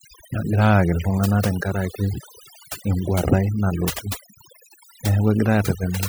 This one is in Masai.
nagirai ayaki iltung'anak tenkaraki engwarrai nalotu. Neeku egirai aarreten